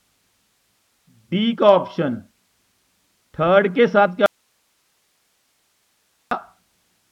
D का option third के साथ क्या